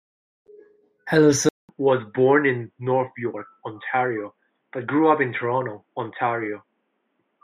Allison was born in North York, Ontario, but grew up in Toronto, Ontario.